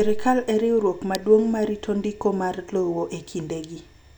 Sirkal e riwruok maduong’ ma rito ndiko mar lowo e kindegi.